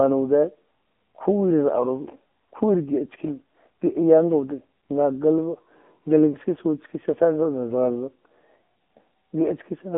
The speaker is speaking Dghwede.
mana wude, kuwire zidaru zida, ku wire gida yanga nickene gida yanga wude a glava gleka ski da wude shill sina da zkadari za, gida nickene